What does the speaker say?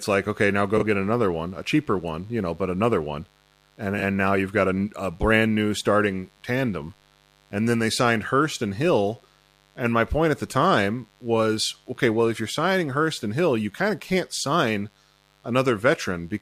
like, okay, now go get another one, a cheaper one, you know, but another one, and and now you've got a, a brand new starting tandem, and then they signed Hurst and Hill. And my point at the time was, okay, well, if you're signing Hurst and Hill, you kind of can't sign another veteran